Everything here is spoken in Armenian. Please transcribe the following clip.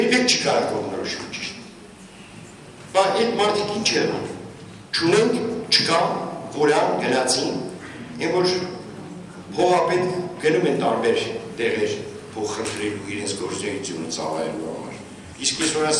երբեք չի կարա կողնորոշվել ճիշտ։ Բա այդ մարդիկ ինչ է հան, չունենք, չկա, որան գնացին, են որ հողապետ գնում են տարբեր տեղեր փոխխնդրելու իրենց գործունեությունը ծավալելու համար։ Իսկ ես